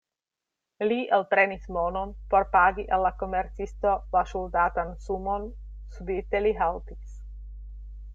Li elprenis monon, por pagi al la komercisto la ŝuldatan sumon, subite li haltis.